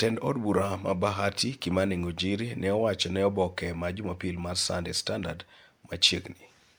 Jatend od bura mar Bahati, Kimani Ngunjiri, ne owacho ne oboke ma Jumapil mar Sunday Standard machiegni.